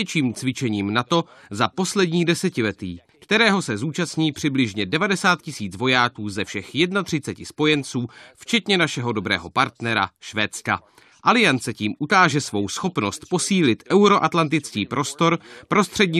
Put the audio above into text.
největším cvičením NATO za poslední desetiletí, kterého se zúčastní přibližně 90 tisíc vojáků ze všech 31 spojenců, včetně našeho dobrého partnera Švédska. Aliance tím ukáže svou schopnost posílit euroatlantický prostor prostřednictvím